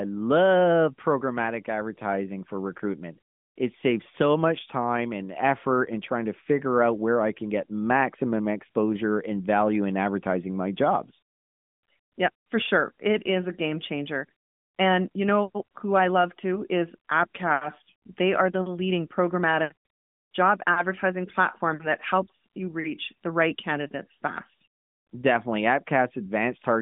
love programmatic advertising for recruitment. It saves so much time and effort in trying to figure out where I can get maximum exposure and value in advertising my jobs. Yeah, for sure. It is a game changer. And you know who I love too is Appcast. They are the leading programmatic job advertising platform that helps you reach the right candidates fast. Definitely. AppCast's advanced